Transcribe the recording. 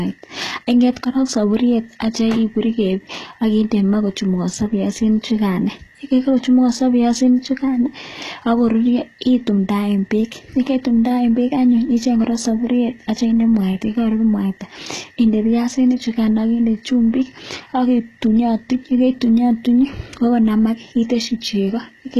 akindee mwaita akindee chumbikk ak ikurakur